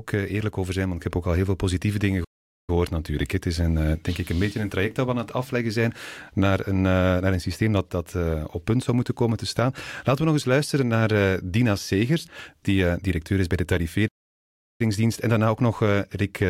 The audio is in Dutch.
ook eh, eerlijk over zijn, want ik heb ook al heel veel positieve dingen gehoord natuurlijk. Het is een, eh, denk ik een beetje een traject dat we aan het afleggen zijn naar een, eh, naar een systeem dat, dat op punt zou moeten komen te staan. Laten we nog eens luisteren naar Dina Segers, die directeur is bij de Tariferingsdienst. en daarna ook nog Rick